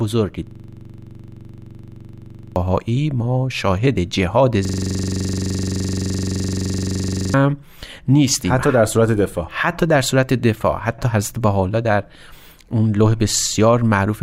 بزرگی باهایی ما شاهد جهاد هم نیستیم حتی در صورت دفاع حتی در صورت دفاع حتی حضرت باهاالله در اون لوح بسیار معروفشون